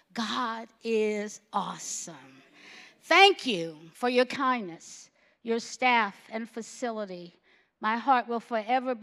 God is awesome. Thank you for your kindness, your staff, and facility. My heart will forever be